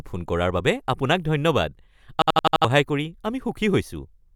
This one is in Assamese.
ফোন কৰাৰ বাবে আপোনাক ধন্যবাদ। সহায় কৰি আমি সুখী হৈছোঁ।